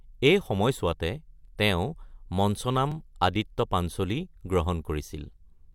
এই সময়ছোৱাতে, তেওঁ মঞ্চ নাম আদিত্য পাঞ্চোলী গ্ৰহণ কৰিছিল।